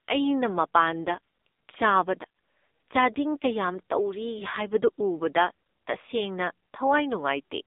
ꯑꯩꯅ ꯃꯄꯥꯟꯗ ꯆꯥꯕꯗ ꯆꯥꯗꯤꯡ ꯀꯌꯥꯝ ꯇꯧꯔꯤ ꯍꯥꯏꯕꯗꯨ ꯎꯕꯗ ꯇꯁꯦꯡꯅ ꯊꯋꯥꯏ ꯅꯨꯡꯉꯥꯏꯇꯦ꯫